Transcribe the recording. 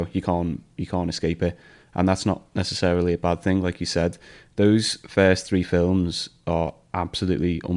You can't you can't escape it, and that's not necessarily a bad thing. Like you said, those first three films are absolutely